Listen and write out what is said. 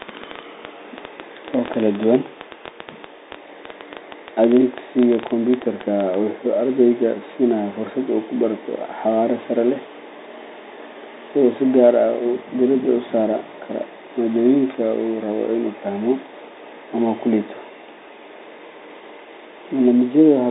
oo kala duwan. Adeegsiga kombiyuutarka wuxuu ardayga siinayaa fursad uu ku barto xawaare sare leh, isagoo si gaar ah diiradda u saari kara maadooyinka uu rabo inuu fahmo ama ku liito. Barnaamijyada